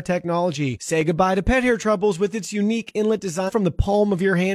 technology. Say goodbye to pet hair troubles with its unique inlet design from the palm of your hand